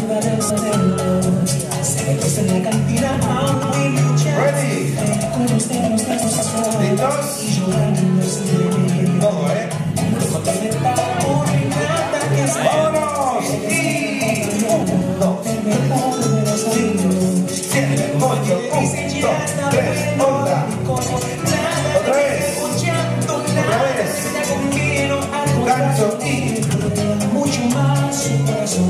duda de los celos, la a mucha. y yo en los Todo, ¿eh? No ¡Vámonos! Y... Uno, dos, tres, un, dos, tres, tan solito mucho más